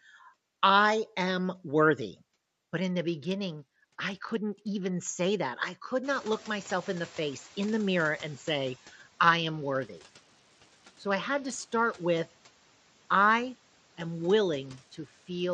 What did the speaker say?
I am worthy. But in the beginning, I couldn't even say that. I could not look myself in the face in the mirror and say, I am worthy. So I had to start with I am willing to feel